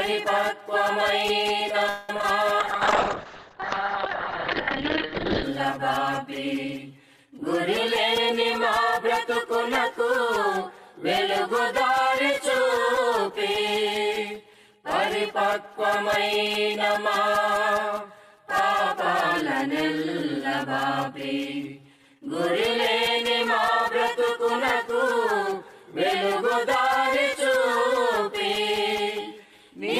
పరిపక్వమైన మా పాపాలనెల్ల బాపి గురిలేని మా బ్రతుకులకు వెలుగుదారి చూపి పరిపక్వమైన మా పాపాలనెల్ల బాపి గురిలేని మా